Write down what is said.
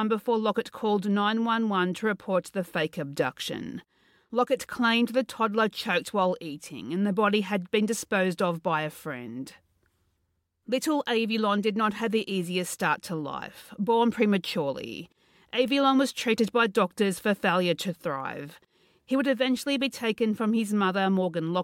before Lockett called 911 to report the fake abduction. Lockett claimed the toddler choked while eating and the body had been disposed of by a friend. Little Avilon did not have the easiest start to life. Born prematurely, Avilon was treated by doctors for failure to thrive. He would eventually be taken from his mother, Morgan